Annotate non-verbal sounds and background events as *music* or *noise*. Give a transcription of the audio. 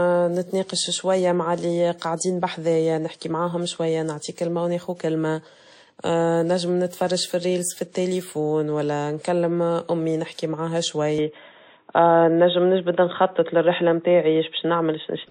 *hesitation* نتناقش شوية مع اللي قاعدين بحذايا نحكي معاهم شوية نعطي كلمة وناخد كلمة *hesitation* نجم نتفرج فالريلز فتليفون والا نكلم *hesitation* أمي نحكي معاها شوي *hesitation* نجم نيش بدنا نخطط للرحلة متاعي ايش باش نعمل